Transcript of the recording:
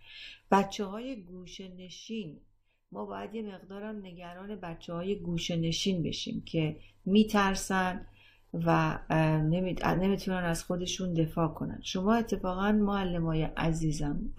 بچه های گوشه نشین ما باید یه مقدارم نگران بچه های گوشه نشین بشیم که میترسن و نمیتونن از خودشون دفاع کنن شما اتفاقا های عزیزم